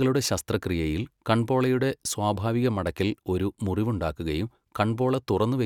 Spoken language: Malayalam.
ശസ്ത്രക്രിയയിൽ കൺപോളയുടെ സ്വാഭാവിക മടക്കിൽ ഒരു മുറിവുണ്ടാക്കുകയും കൺപോള തുറന്ന്